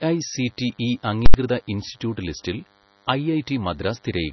AICTE അംഗീകൃത institute ലിസ്റ്റിൽ IIT Madras തിരയുക.